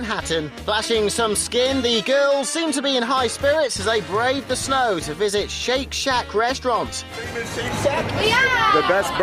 Manhattan. Flashing some skin, the girls seem to be in high spirits as they brave the snow to visit Shake Shack restaurant. Famous Shake Shack? Yeah! The best